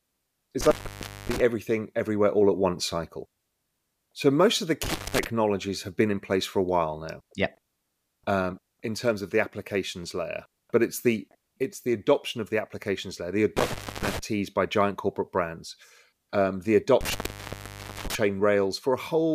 is everything everywhere all at once cycle. So most of the key technologies have been in place for a while now. Yep. Um, in terms of the applications layer, but it's the it's the adoption of the applications layer, the adoption NFTs by giant corporate brands, um, the adoption blockchain rails for a whole